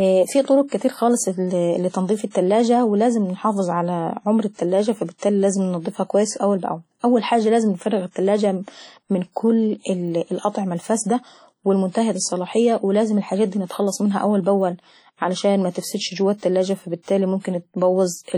في طرق كاتيرة خالص لتنضيف التلاجة، ولازم نحافظ على عمر التلاجة فالبتالي لازم ننضفها كويس اول بأول. اول حادة لازم نفرغ التلاجة من كل الأطعمة الفاسدة والمنتهية الصلاحية ولازم الحاجات دي نتخلص منها اول بأول علشان متفسدش جوة التلاجة فابالتالي ممكن تبوظ